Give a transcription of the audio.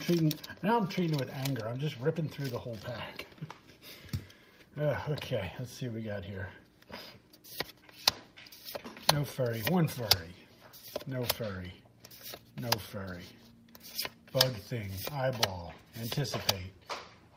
treating, now I'm treating with anger. I'm just ripping through the whole pack. Uh, okay, let's see what we got here. No furry, one furry. No furry, no furry. Bug thing, eyeball, anticipate.